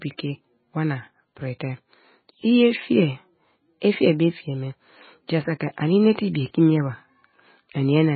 obi ke wana prite, iye fie ifie be fie me jen saki aniinete ibi-e kemieba ania